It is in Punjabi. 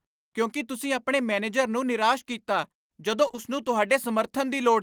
ਕਿਉਂਕਿ ਤੁਸੀਂ ਆਪਣੇ ਮੈਨੇਜਰ ਨੂੰ ਨਿਰਾਸ਼ ਕੀਤਾ ਜਦੋਂ ਉਸ ਨੂੰ ਤੁਹਾਡੇ ਸਮਰਥਨ ਦੀ ਲੋੜ